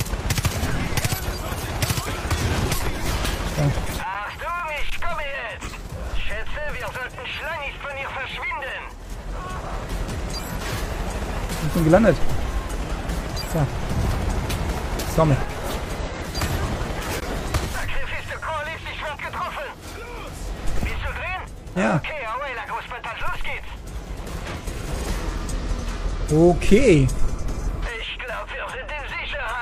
gelandet. So. Sammel. Ja. Okay. Ich glaube, wir sind in Sicherheit.